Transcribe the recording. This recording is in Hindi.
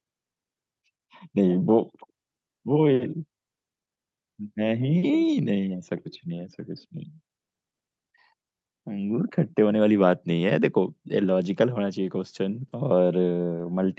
नहीं वो वो नहीं नहीं ऐसा कुछ नहीं ऐसा कुछ नहीं अंगूर खट्टे होने वाली बात नहीं है देखो ये लॉजिकल होना चाहिए क्वेश्चन और